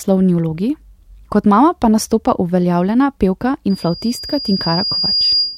naslovni vlogi, kot mama pa nastopa uveljavljena pevka in flavtistka Tinkara Kovač.